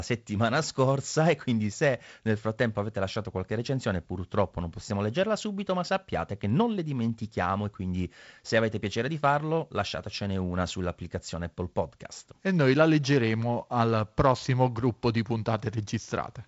settimana scorsa e quindi se nel frattempo avete lasciato qualche recensione purtroppo non possiamo leggerla subito, ma sappiate che non le dimentichiamo e quindi se avete piacere di farlo lasciatecene una sull'applicazione Apple Podcast. E noi la leggeremo al prossimo primo gruppo di puntate registrate.